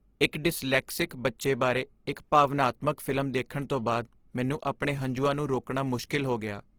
ਇੱਕ ਡਿਸਲੈਕਸਿਕ ਬੱਚੇ ਬਾਰੇ ਇੱਕ ਭਾਵਨਾਤਮਕ ਫਿਲਮ ਦੇਖਣ ਤੋਂ ਬਾਅਦ ਮੈਨੂੰ ਆਪਣੇ ਹੰਝੂਆਂ ਨੂੰ ਰੋਕਣਾ ਮੁਸ਼ਕਲ ਹੋ ਗਿਆ।